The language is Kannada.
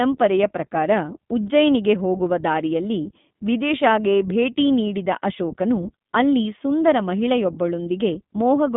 ಪರಂಪರೆಯ ಪ್ರಕಾರ, ಉಜ್ಜಯಿನಿಗೆ ಹೋಗುವ ದಾರಿಯಲ್ಲಿ ವಿದಿಶಾಗೆ ಭೇಟಿ ನೀಡಿದ ಅಶೋಕನು, ಅಲ್ಲಿ ಸುಂದರ ಮಹಿಳೆಯೊಬ್ಬಳೊಂದಿಗೆ